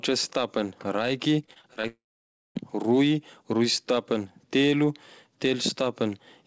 sy tapany, raiky, raiky roy, roy sy tapany, telo, telo sy tapany,